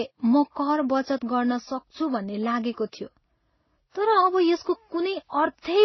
म कर बचत गर्न सक्छु भन्ने लागेको थियो, तर अब यसको कुनै अर्थै